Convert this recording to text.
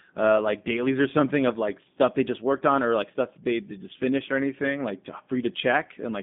uh like dailies or something of like stuff they just worked on or like stuff they, they just finished or anything like to, for you to check and